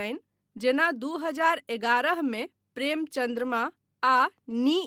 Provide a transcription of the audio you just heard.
कयलनि, जेना दू हजार एगारह मे प्रेम चँद्रमा आ नी